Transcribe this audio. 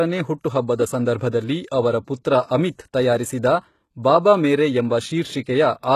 ಹುಟ್ಟುಹಬ್ಬದ ಸಂದರ್ಭದಲ್ಲಿ, ಅವರ ಪುತ್ರ ಅಮಿತ್ ತಯಾರಿಸಿದ 'ಬಾಬಾ ಮೇರೆ' ಎಂಬ ಶೀರ್ಷಿಕೆಯ